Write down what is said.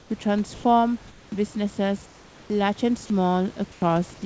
to transform businesses large and small across the